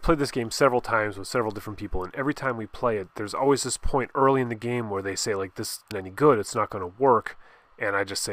played this game several times with several different people, and every time we play it, there's always this point early in the game where they say, like, this any good, it's not going to work, and I just say,